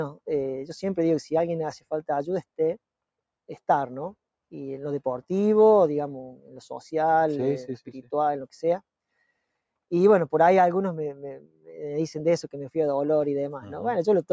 eh, yo siempre digo que si a alguien hace falta ayuda, esté, estar, ¿no? Y en lo deportivo, digamos, en lo social, lo espiritual, lo que sea. Y bueno, por ahí algunos me, dicen de eso, que me fui de dolor y demás, ¿no? Bueno, yo lo